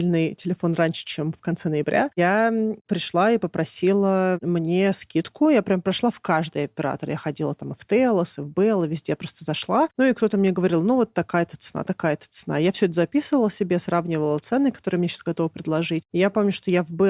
мобильный телефон раньше, чем в конце ноября. Я пришла и попросила мне скидку. Я прям прошла в каждый оператор. Я ходила там и в Телос, и в Белла, везде просто зашла. Ну и кто-то мне говорил, ну вот такая-то цена, такая-то цена. Я все это записывала себе, сравнивала цены, которые мне сейчас готовы предложить. И я помню, что я в Белл